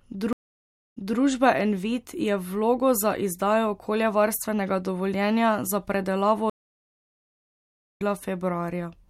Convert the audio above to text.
Družba Envit je vlogo za izdajo okoljevarstvenega dovoljenja za predelavo vložila februarja.